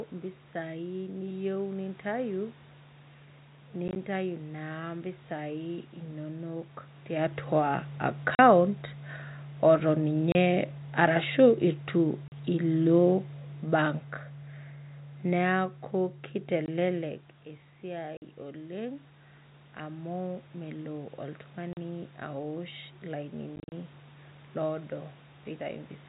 mpisai niyieu nintau nintau na mpisai inonok tiatua account arashu embenki neaku kitelelek esiai oleng amu Melo oltungani aosh lainini odo pitau mpisai.